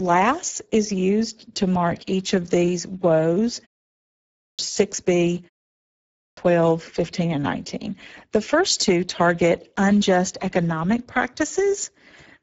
alas is used to mark each of these woes verse 6b, 12, 15, and 19. The first two target unjust economic practices.